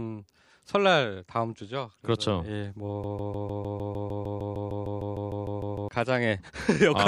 설날 다음 주죠. 그렇죠. 예, 뭐 가장의 역할을